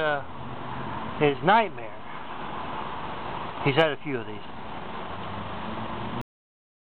uh, his nightmare. He's had a few of these.